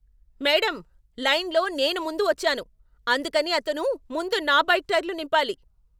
Madam, లైన్లో నేను ముందు వచ్చాను, అందుకని అతను ముందు నా బైక్ టైర్లు నింపాలి.